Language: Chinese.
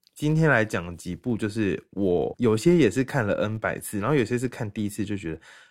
今天来讲几部，就是我有些也是看了 N 百次，然后有些是看第一次就觉得，